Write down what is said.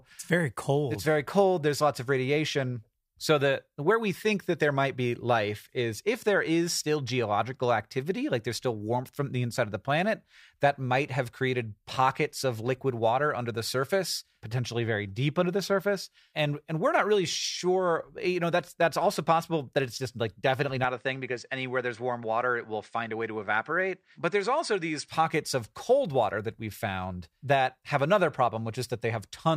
It's very cold. It's very cold. There's lots of radiation. So the where we think that there might be life is if there is still geological activity, like there's still warmth from the inside of the planet, that might have created pockets of liquid water under the surface, potentially very deep under the surface. And and we're not really sure, you know, that's that's also possible that it's just like definitely not a thing because anywhere there's warm water, it will find a way to evaporate. But there's also these pockets of cold water that we've found that have another problem, which is that they have tons